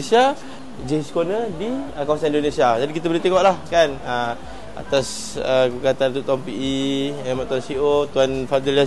Indonesia, GHC Corner di uh, kawasan Indonesia. Jadi kita boleh tengoklah kan. Uh, atas uh, gugatan Tuan Tuan PE, Ahmad Tuan CEO, Tuan Fadil